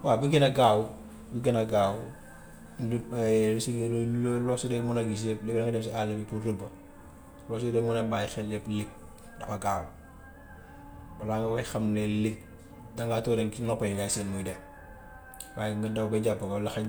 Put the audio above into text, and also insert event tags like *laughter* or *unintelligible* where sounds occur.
Waaw bi gën a gaaw, bi gën a gaaw, lu *hesitation* lu si dee *hesitation* loo si dee mën a gis rek lu mën a dem si àll bi pour rëbb, doo si dee mën a bàyyi xel lépp lépp dafa gaaw, *noise* balaa nga koy xam ne lëg dangaa toog rek nopp yi ngay séen muy dem, *noise* waaye nga daw ba jàpp ko, *unintelligible*